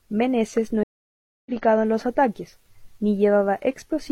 Menezes no implicado en los ataques, ni llevaba explosivos